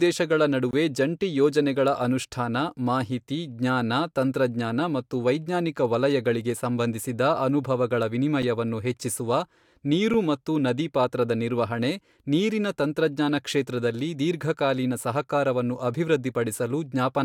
ದೇಶಗಳ ನಡುವೆ ಜಂಟಿ ಯೋಜನೆಗಳ ಅನುಷ್ಠಾನ, ಮಾಹಿತಿ, ಜ್ಞಾನ, ತಂತ್ರಜ್ಞಾನ ಮತ್ತು ವೈಜ್ಞಾನಿಕ ವಲಯಗಳಿಗೆ ಸಂಬಂಧಿಸಿದ ಅನುಭವಗಳ ವಿನಿಯಮವನ್ನು ಹೆಚ್ಚಿಸುವ, ನೀರು ಮತ್ತು ನದಿ ಪಾತ್ರದ ನಿರ್ವಹಣೆ, ನೀರಿನ ತಂತ್ರಜ್ಞಾನ ಕ್ಷೇತ್ರದಲ್ಲಿ ದೀರ್ಘಕಾಲೀನ ಸಹಕಾರವನ್ನು ಅಭಿವೃದ್ಧಿಪಡಿಸಲು ಜ್ಞಾಪನಾ